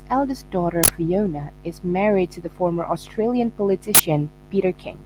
eldest daughter, Fiona, is married to the former Australian politician Peter King.